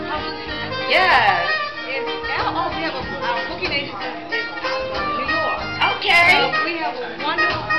publicist. Yes.